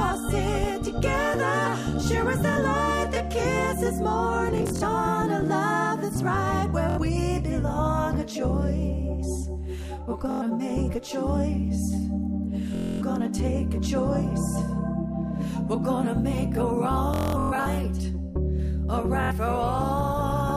cross it together. Sure as the light that kisses morning's dawn, a love that's right where we belong. A choice, we're gonna make a choice. gonna take a choice. We're gonna make a wrong a right, a right for all.